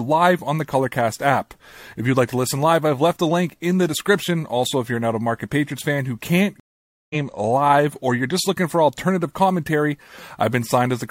live on the Colorcast app. If you'd like to listen live, I've left a link in the description. Also, if you're an out of market Patriots fan who can't game live or you're just looking for alternative commentary, I've been signed as the